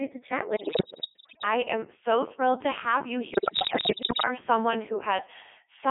to chat with you. I am so thrilled to have you here, Jen. You are someone who has such